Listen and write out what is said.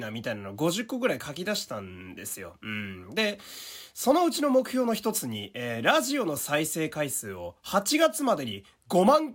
な、みたいなの50個ぐらい書き出したんですよ。うん。で、そのうちの目標の一つに、えー、ラジオの再生回数を8月までに5万